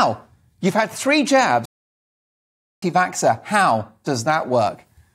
you've had three jabs anti vaxxer. How does that work?